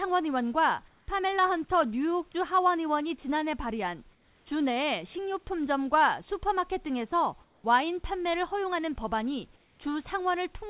상원의원과 파멜라 헌터 뉴욕주 하원의원이 지난해 발의한 주내에 식료품점과 슈퍼마켓 등에서 와인 판매를 허용하는 법안이 주 상원을